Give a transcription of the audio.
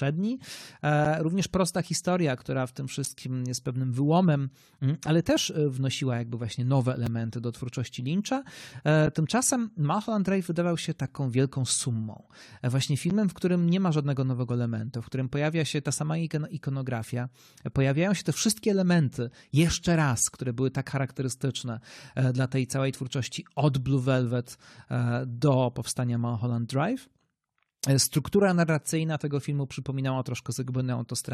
poprzedni również prosta historia, która w tym wszystkim jest pewnym wyłomem, mm, ale też e, wnosiła jakby właśnie nowe elementy do twórczości Lyncha. E, tymczasem Mulholland Drive wydawał się taką wielką sumą. E, właśnie filmem, w którym nie ma żadnego nowego elementu, w którym pojawia się ta sama ikonografia, pojawiają się te wszystkie elementy jeszcze raz, które były tak charakterystyczne dla tej całej twórczości od Blue Velvet do powstania Mulholland Drive. Struktura narracyjna tego filmu przypominała troszkę Zagubę Autostradę.